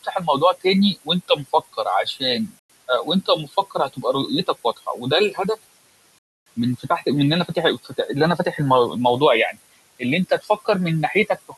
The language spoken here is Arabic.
نفتح الموضوع تاني وانت مفكر عشان آه، وانت مفكر هتبقى رؤيتك واضحة وده الهدف من فتح من ان انا فاتح فت- اللي انا فاتح المو- الموضوع يعني اللي انت تفكر من ناحيتك في